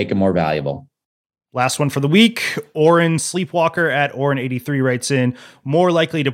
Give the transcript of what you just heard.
make him more valuable. Last one for the week. Oren Sleepwalker at Oren83 writes in more likely to